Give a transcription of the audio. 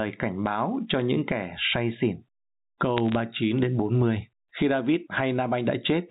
lời cảnh báo cho những kẻ say xỉn. Câu 39 đến 40 khi David hay Naban đã chết